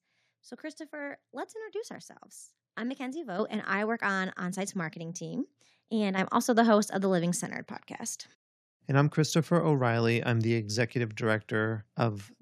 So, Christopher, let's introduce ourselves. I'm Mickenzie Vought, and I work on OnSite's marketing team, and I'm also the host of the Living Centered podcast. And I'm Christopher O'Reilly. I'm the executive director of